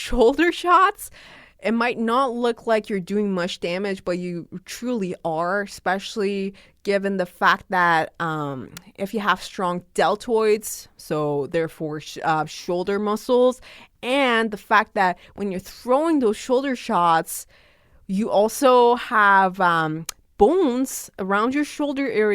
shoulder shots, it might not look like you're doing much damage, but you truly are, especially given the fact that um, if you have strong deltoids, so therefore sh- uh, shoulder muscles, and the fact that when you're throwing those shoulder shots, you also have um, bones around your shoulder